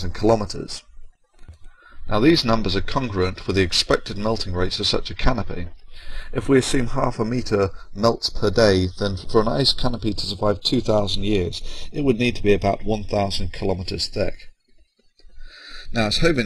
kilometers. Now these numbers are congruent with the expected melting rates of such a canopy. If we assume half a meter melts per day, then for an ice canopy to survive 2,000 years, it would need to be about 1,000 kilometers thick. Now as Hovin